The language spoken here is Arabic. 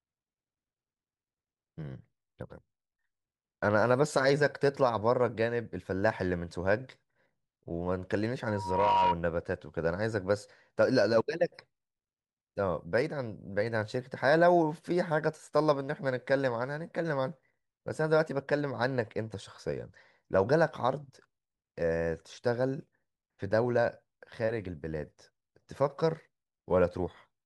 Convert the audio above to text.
مم. تمام انا انا بس عايزك تطلع بره الجانب الفلاح اللي من سوهاج وما نكلمنيش عن الزراعة والنباتات وكده انا عايزك بس طب لا لو جالك اه بعيد عن بعيد عن شركة الحياة لو في حاجة تتطلب ان احنا نتكلم عنها نتكلم عنها بس انا دلوقتي بتكلم عنك انت شخصيا لو جالك عرض آه، تشتغل في دولة خارج البلاد تفكر ولا تروح